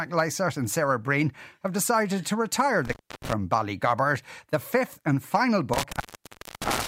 McLysaght and Sarah Breen have decided to retire from Ballygobbard. The fifth and final book, After,